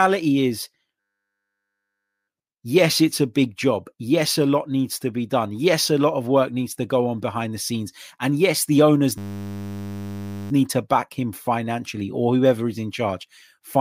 reality is Yes, it's a big job. Yes, a lot needs to be done. Yes, a lot of work needs to go on behind the scenes. And yes, the owners need to back him financially or whoever is in charge